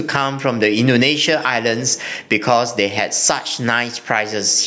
come from the Indonesian islands because they had such nice prizes